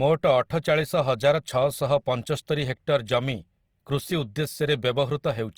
ମୋଟ ଅଠଚାଳିଶ ହଜାର ଛଅଶହ ପଞ୍ଚସ୍ତରି ହେକ୍ଟର ଜମି କୃଷି ଉଦ୍ଦେଶ୍ୟରେ ବ୍ୟବହୃତ ହେଉଛି